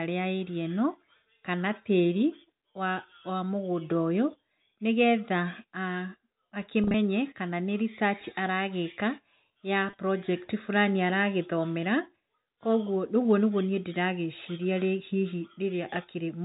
rĩa area ĩno kana tĩri wa mũgũnda ũyũ, nĩgetha aah akĩmenye kana nĩ research aragĩka ya project fulani aragĩka aragĩthomera. Koguo ũguo nĩguo ndĩragĩciria hihi rĩrĩa akĩrĩ